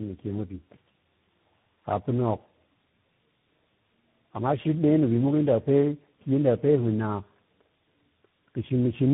taimake muop i. a pa̱ na̱ hok. ama shit ɗe na̱ bi muk yinda ga̱ fe-yinda ga̱ fe ma̱ na. ga̱ shin. ma̱ shin